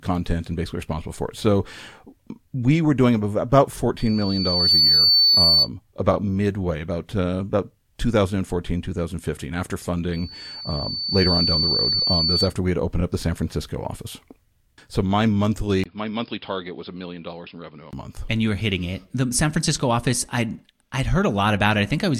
content and basically responsible for it. So we were doing about $14 million a year, um, about midway, about uh, about 2014, 2015, after funding um, later on down the road. Um, that was after we had opened up the San Francisco office. So my monthly my monthly target was a million dollars in revenue a month. And you were hitting it. The San Francisco office, I'd I'd heard a lot about it. I think I was